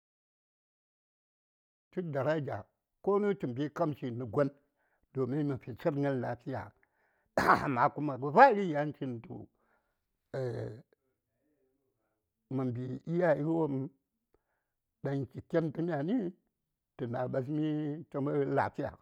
mə mbi mən wopm tə daraja konu tə mbi kamshi nə gon, domin məfi tsəŋgən lafiya amma kuma abu na fari yanchitu yanchitu mə mbi iyaye wopm ɗaŋ chi ken tə myani tə na: ɓasmitə mən lafiya